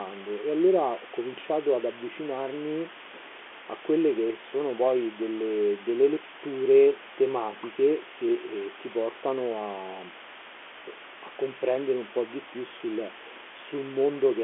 E allora ho cominciato ad avvicinarmi a quelle che sono poi delle, delle letture tematiche che eh, ti portano a, a comprendere un po' di più sul, sul mondo che